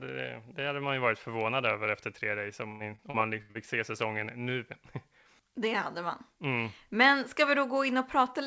hade, det hade man ju varit förvånad över efter tre race om man, om man liksom fick se säsongen nu. Det hade man. Mm. Men ska vi då gå in och prata